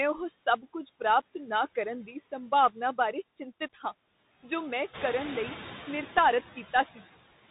ਉਹ ਸਭ ਕੁੱਝ ਪ੍ਰਾਪਤ ਨਾ ਕਰਨ ਦੀ ਸੰਭਾਵਨਾ ਬਾਰੇ ਚਿੰਤਤ ਹਾਂ ਜੋ ਮੈਂ ਕਰਨ ਲਈ ਨਿਰਧਾਰਤ ਕੀਤਾ ਸੀ।